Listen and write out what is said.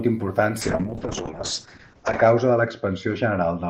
importància a moltes zones a causa de l'expansió general